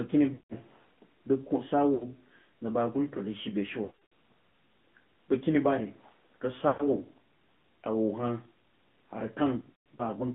bəgkini rig sah wuh nəng bəg agunpər rig shii beshiu afau bəgkini bahri rig sah wuh wuu hah a rig kang bah agunpər